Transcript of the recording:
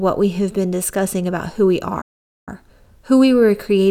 what we have been discussing about who we are who we were created